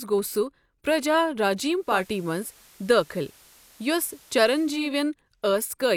گوٚو سُہ پرجا راجیم پارٹی منٛز دٲخل یوٚس چرنجیوین ٲس قٲیم